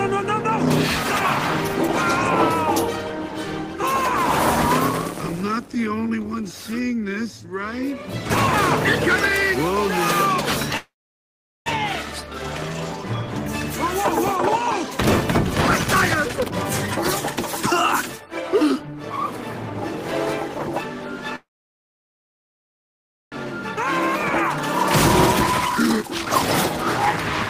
everyone's seeing this, right? Ah! Incoming! Whoa, no!